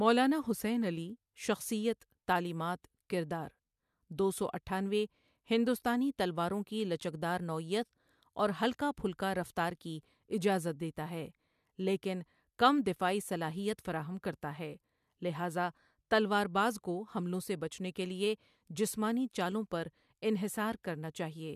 مولانا حسین علی، شخصیت، تعلیمات، کردار دو سو اٹھانوے ہندوستانی تلواروں کی لچکدار نوعیت اور ہلکا پھلکا رفتار کی اجازت دیتا ہے لیکن کم دفاعی صلاحیت فراہم کرتا ہے لہذا تلوار باز کو حملوں سے بچنے کے لیے جسمانی چالوں پر انحصار کرنا چاہیے۔